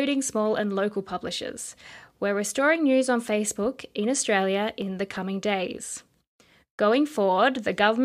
small and local publishers. We're restoring news on Facebook in Australia in the coming days. Going forward, the government